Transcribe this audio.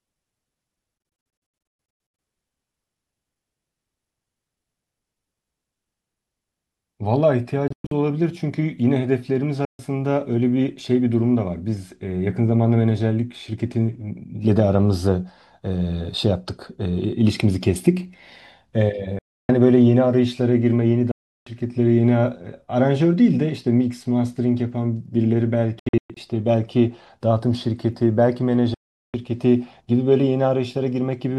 Valla ihtiyacımız olabilir çünkü yine hedeflerimiz arasında öyle bir şey bir durum da var. Biz e, yakın zamanda menajerlik şirketiyle de aramızı e, şey yaptık, e, ilişkimizi kestik. E, hani böyle yeni arayışlara girme, yeni şirketleri, yeni a- aranjör değil de işte mix, mastering yapan birileri belki işte belki dağıtım şirketi, belki menajerlik şirketi gibi böyle yeni arayışlara girmek gibi